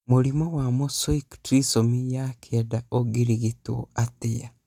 Mũrimũ wa mosaic trisomy ya 9 ũngĩrigituo atĩa?